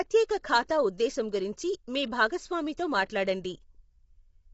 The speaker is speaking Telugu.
ప్రత్యేక ఖాతా ఉద్దేశ్యం గురించి మీ భాగస్వామితో మాట్లాడండి.